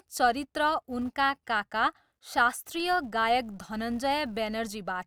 चरित्र उनका काका शास्त्रीय गायक धनञ्जय बेनर्जीबाट